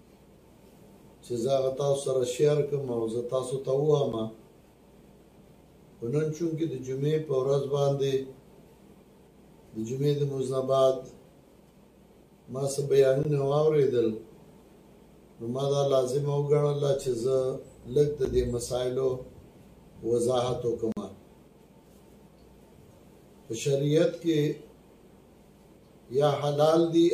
چې زه هغه تاسو سره شیر کوم او زه تاسو ته ووامه خو نن چونکې د جمعې په ورځ باندې د جمعې د مزنه بعد ما څه بیانونه واورېدل نو ما دا لازم وګڼله چې زه لږ د دې مسایلو وضاحت وکم په شریعت کې یا حلال دي